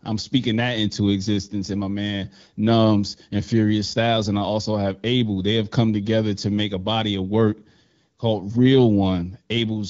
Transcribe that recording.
I'm speaking that into existence, and my man Numbs and Furious Styles, and I also have Abel. They have come together to make a body of work called Real One, Abel's